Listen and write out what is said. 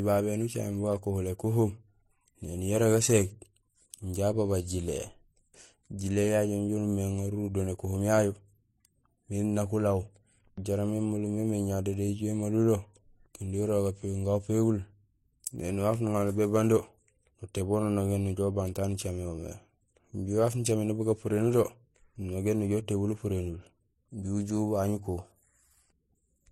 babé éni ucaméén bugakuhul ékuhum, néni yara gaséég, inja ababaaj jilé. Jilé jaju jo numimé éŋaar urudo nékuhum yayu miin nak ulaaw jaraam émalum yaamé ñadédee éju émalu do, kinding uraaw gapégum gagu upégul, néni waaf nuŋanlo bébang do, nutééb wo nunogéén ujoow ujobang taan ucaméén mé. Imbi waaf nucaméné bu gapurénul do, nunogéén nujoow utébul nupurénul imbi uju ubaañ uku